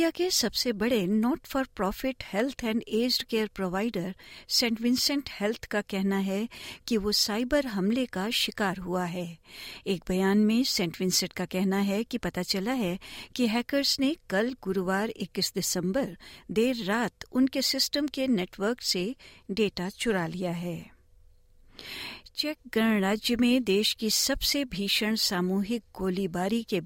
के सबसे बड़े not for profit health and aged care provider Saint Vincent health का कहना है कि वो साइबर हमले का शिकार हुआ है एक बयान में सेंट विंसेंट का कहना है कि पता चला है कि हैकर्स ने कल गुरुवार 21 दिसंबर देर रात उनके सिस्टम के नेटवर्क से डेटा चुरा लिया है चेक गणराज्य में देश की सबसे भीषण सामूहिक गोलीबारी के